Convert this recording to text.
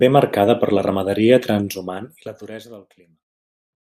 ve marcada per la ramaderia transhumant i la duresa del clima.